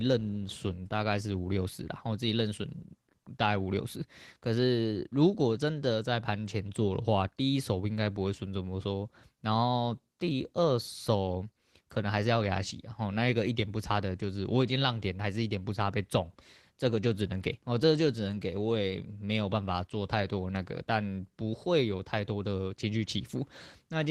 认损大概是五六十然后自己认损。大概五六十，可是如果真的在盘前做的话，第一手应该不会损这么多。然后第二手可能还是要给他洗。然后那一个一点不差的，就是我已经让点，还是一点不差被中，这个就只能给。哦，这个就只能给，我也没有办法做太多那个，但不会有太多的情绪起伏。那今